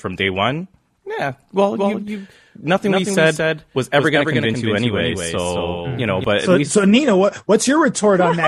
from day one, yeah, well, you, nothing we said was ever going to convince you anyway. So mm. you know, but so, least... so Nina, what what's your retort on that,